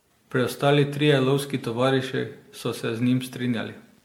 Preostali trije lovski tovariši so se z njim strinjali.